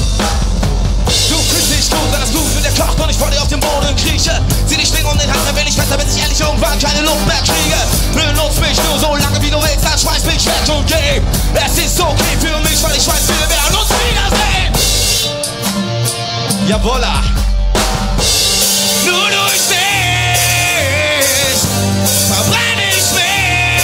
Du fühlst dich gut, wenn das Blut in der kocht und ich vor dir auf dem